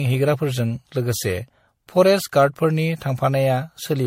हैग्राफोरजों लोगोसे फरेस्ट गार्डफोरनि थांफानाया सोलिबाय